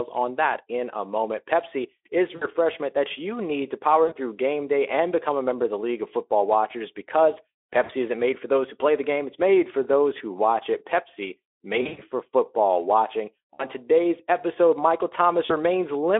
on that in a moment. Pepsi is refreshment that you need to power through game day and become a member of the League of Football Watchers because Pepsi isn't made for those who play the game, it's made for those who watch it. Pepsi made for football watching. today's episode, Michael Thomas remains